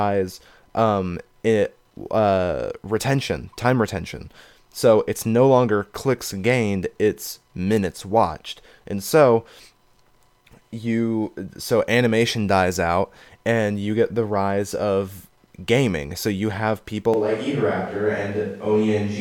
um it uh retention, time retention. So it's no longer clicks gained, it's minutes watched. And so you so animation dies out and you get the rise of gaming. So you have people like Egoraptor and OneyNG